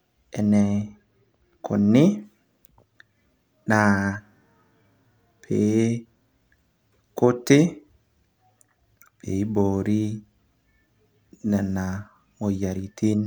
eneikoni naa ee kuti pee eiboori nena moyiaritin